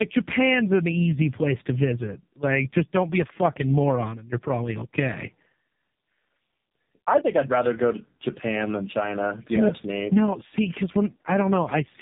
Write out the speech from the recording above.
like Japan's an easy place to visit. Like just don't be a fucking moron and you're probably okay. I think I'd rather go to Japan than China, if Dude, you ask me. No, see, because when I don't know, I